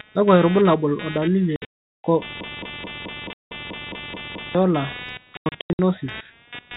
kakwa irbulabol o dalili e alveolar proteinosis/